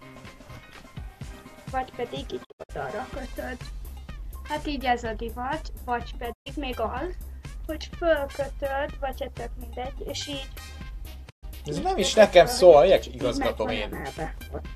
Vagy pedig így oldalra kötöd. Hát így ez a divat, vagy pedig még az, hogy fölkötöd, vagy hát tök mindegy, és így... Ez nem is nekem szól, ilyet igazgatom én?